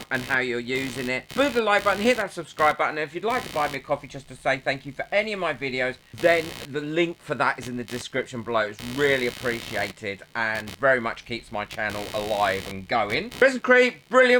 and how you're using it. Boot the like button, hit that subscribe button. And if you'd like to buy me a coffee just to say thank you for any of my videos, then the link for that is in the description below. It's really appreciated and very much keeps my channel alive and going. ResinCrete, brilliant.